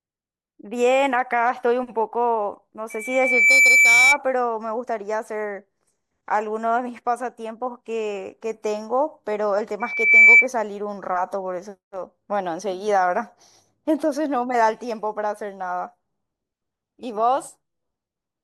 Bien, acá estoy un poco, no sé si decirte estresada, pero me gustaría hacer algunos de mis pasatiempos que, que tengo, pero el tema es que tengo que salir un rato, por eso, bueno, enseguida, ¿verdad? Entonces no me da el tiempo para hacer nada. ¿Y vos?